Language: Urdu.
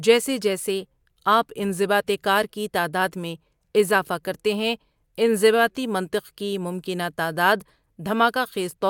جیسے جیسے آپ انضباط کار کی تعداد میں اضافہ کرتے ہیں، انضباطی منطق کی ممکنہ تعداد دھماکہ خیز طور